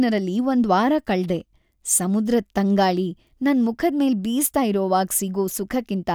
ಲೈನರಲ್ಲಿ ಒಂದ್ವಾರ ಕಳ್ದೆ, ಸಮುದ್ರದ್‌ ತಂಗಾಳಿ ನನ್ ಮುಖದ್ಮೇಲ್ ಬೀಸ್ತಾ ಇರೋ‌ವಾಗ್ ಸಿಗೋ ಸುಖಕ್ಕಿಂತ